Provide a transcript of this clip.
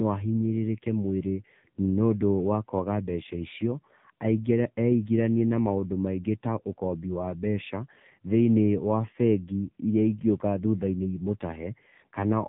no ahinyĩrĩke mwĩrĩ nĩũndũ wa kũaga mbeca icio. Eingĩranie na maũndũ maingi ta ũkombi wa mbeca, thĩinĩ wa bengi iria ingĩũka thutha-inĩ imũtahe, kana